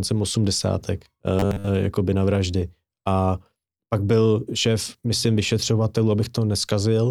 koncem osmdesátek, eh, eh, jakoby na vraždy. A pak byl šéf, myslím, vyšetřovatelů, abych to neskazil,